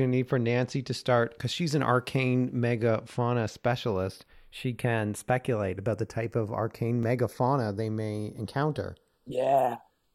for Nancy to start because she's an arcane megafauna specialist. She can speculate about the type of arcane megafauna they may encounter. Yeah.